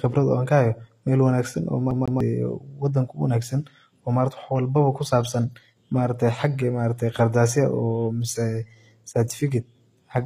Qeebrata oo kahayo meel wangsan oo maaragtay oo wadanka u wangsan oo maarg hool walba kusabsan maaragtay xage Qardaysah oo certificate xaga